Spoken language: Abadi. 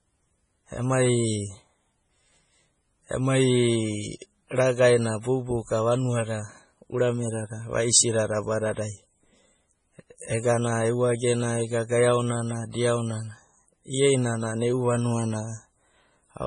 Emai. emai ragaena boubou ka vanuada urame dada, vaisi dada abadadai, egana eu agena ega gaeaona diaona. Ie'inana a'ana e'u vanuana